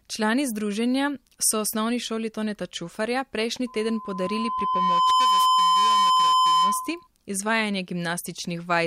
Člani združenja so Osnovni šoli Toneta Čufarja prejšnji teden podarili pripomočke za spodbujanje kreativnosti, izvajanje gimnastičnih vaj